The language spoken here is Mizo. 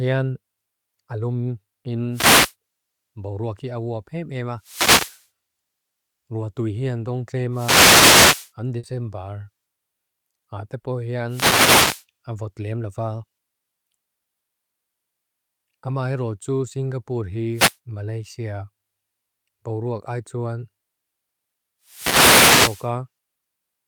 hian alun in boruak i awa phem ema. Rua tui hian dong klema an disembar. A tepo hian an votleem lafa. Ama hai roju Singapur hi Malaysia. Boruak aituan. Azia soka.